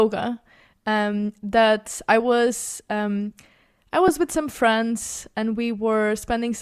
yoga. Um, that I was, um, I was with some friends and we were spending